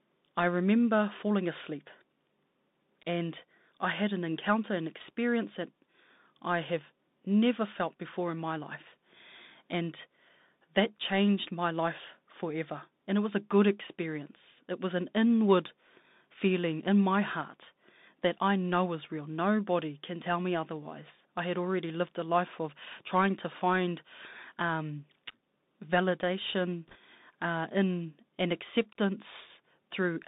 I remember falling asleep. And I had an encounter, an experience that I have never felt before in my life. And that changed my life forever. And it was a good experience. It was an inward feeling in my heart that I know is real. Nobody can tell me otherwise. I had already lived a life of trying to find um, validation uh, in an acceptance through